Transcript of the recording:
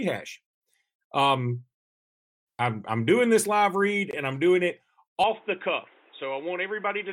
rehash. Um, I'm I'm doing this live read and I'm doing it off the cuff, so I want everybody to